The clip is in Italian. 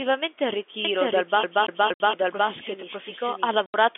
al ritiro dal basket professionistico, ha lavorato